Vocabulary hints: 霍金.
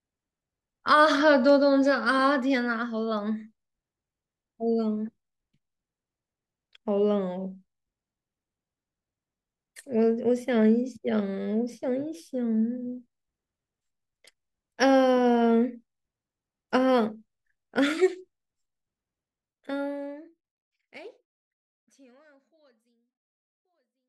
啊，多动症啊！天呐，好冷，好冷，好冷哦！我我想一想，我想一想，嗯嗯 嗯，哎，请问霍金，霍